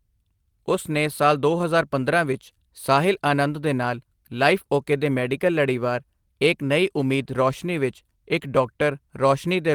ਉਸ ਨੇ ਸਾਲ ਦੋ ਹਜ਼ਾਰ ਪੰਦਰਾਂ ਵਿੱਚ, ਸਾਹਿਲ ਆਨੰਦ ਦੇ ਨਾਲ ਲਾਈਫ ਓਕੇ ਦੇ ਮੈਡੀਕਲ ਲੜੀਵਾਰ ਏਕ ਨਈ ਉਮੀਦ ਰੋਸ਼ਨੀ ਵਿੱਚ ਇੱਕ ਡਾਕਟਰ ਰੋਸ਼ਨੀ ਦੇ